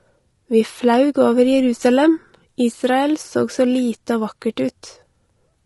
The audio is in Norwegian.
«vi flaug over Jerusalem , Israel såg så lite og vakkert ut».N